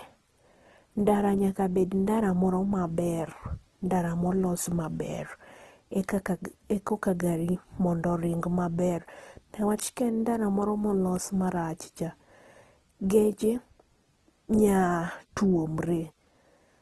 ,ndara nyaka bed ndara moro maber ndara molosi maber ekoka gari mondo oring' maber, newach kor ndara moro molos marach cha geche nya tuomre